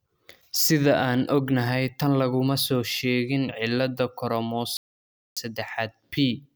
Sida aan ognahay, tan laguma soo sheegin cilada koromosoomyada sedexaad p.